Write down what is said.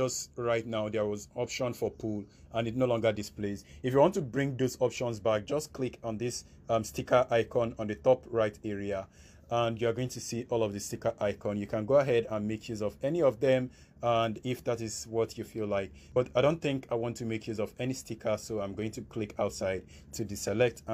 just right now there was option for pool and it no longer displays if you want to bring those options back just click on this um, sticker icon on the top right area and you're going to see all of the sticker icon you can go ahead and make use of any of them and if that is what you feel like but i don't think i want to make use of any sticker so i'm going to click outside to deselect